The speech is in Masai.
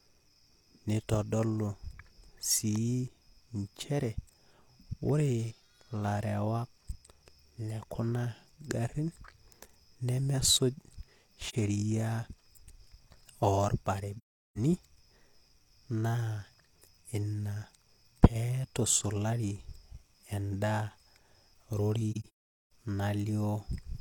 . nitodolu sii nchere ore ilarewak lekuna garin nemesuj sheriaa orbaribarani naa ina petusulari enda lori nalioo